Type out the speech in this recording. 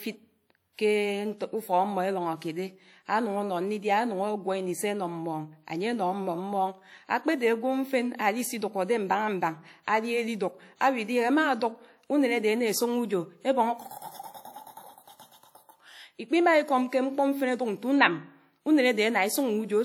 áfid kééé ufók ámó élóñókédé, ánuñ ánó nnídiá ánuñ ágwó íní sé álóñ mmóñ, ányé ánó ámmó mmóñ. Ákpédé ágwo mfén álísídukò dé mbáña mbáñ áli álíduk, áwídé ámáduk, unén ádé éná sòñò ujò ébónó kokokokokokokokokokokokokokokokoko íkpímá ékóm ké mkpó mfén áduk ñt'unám, unén ádé áná ésòñò ujò